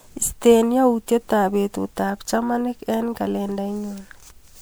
Istee yautyetap betutap chamanik eng kalendainyu.